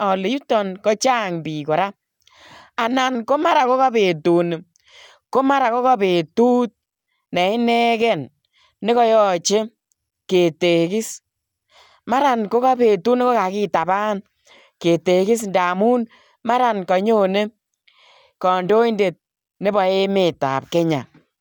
ale yutoon ko chaang biik kora anan ko mara ko ka betut nii ko ka betut neinegeen nekayachei ketegis maraan ko ka betut nekakitabaan